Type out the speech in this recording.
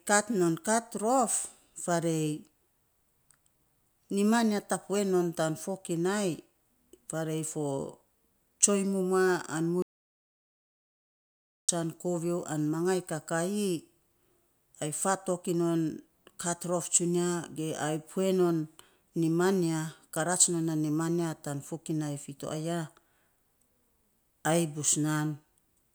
kat non kat rof faarei niman ya, tapue non tan fokinai, faarei fo tsuiny mumua an muiny an kovio an mangai kakaii. Ai fatok iny non kat iny rof tsunia ge ai pue non niman ya ge ai karats non a niman ya tan fokinai fito aya, ai bus nan